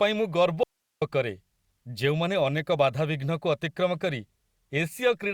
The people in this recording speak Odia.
ପାଇଁ ମୁଁ ଗର୍ବ କରେ, ଯେଉଁମାନେ ଅନେକ ବାଧାବିଘ୍ନକୁ ଅତିକ୍ରମ କରି ଏସୀୟ